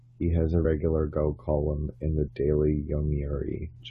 He has a regular go column in The Daily Yomiuri,